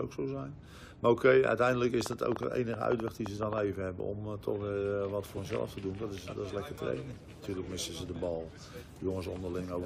ook zo zijn. Maar oké, uiteindelijk is dat ook de enige uitweg die ze dan even hebben om eh, toch eh, wat voor hunzelf te doen. Dat is, dat is lekker trainen. Natuurlijk missen ze de bal. jongens onderling over